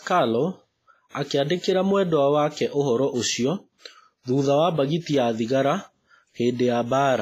Carlow akĩandĩkĩra mwendwa wake ũhoro ũcio thutha wa mbagiti ya thigara hĩndĩ ya mbara